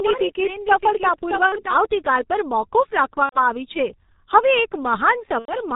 તમારી ટ્રેનની ટિકિટ સફળતાપૂર્વક આવતીકાલ પર મોકૂફ રાખવામાં આવી છે. હવે એક મહાન સફર